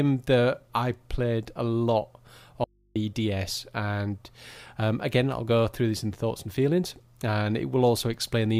that I played a lot the DS. And um, again, I'll go through this in thoughts and feelings. And it will also explain the